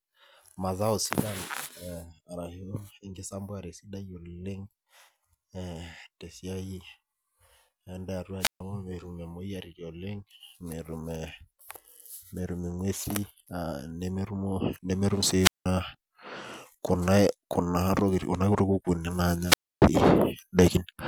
masao sidan eh arashu ekisapuare sidai oleng eh te siai endaa eh atua amu, metum imoyiaritin oleng , metum eh metum inguesi ah nemetum si kuna tokitin kuna kukunik nanya indaikin.